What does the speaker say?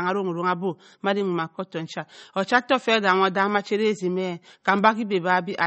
arronn-orrong bo madin womana eki ottoku n’ cha ocha ottoku fe edam-odam macha erazi me kabi a winbui ebgba